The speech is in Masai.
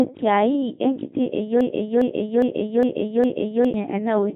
tiae, enkiti eyioloi ena